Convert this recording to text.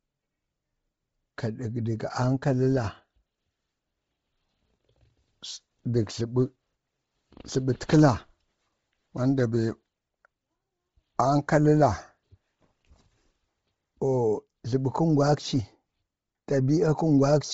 ka ɗuɗugwaŋ dək jlaɓətkala. yanda bee ankal ləla oo, jlaɓək kuŋgwakci, ɗabiaak kuŋgwakci